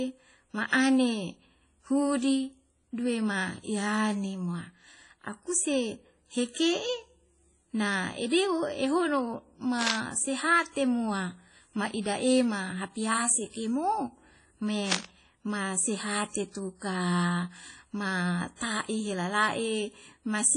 ma'ane hudi duwe ma yahane moa akuse heke'e na ediu ehono ma sehate moa ma ida ema hapiase kemo me ma sehate tetu ka ma ta'i helala'e masike